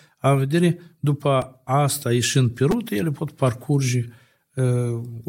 în vedere, după asta ieșind pe rută, ele pot parcurge uh,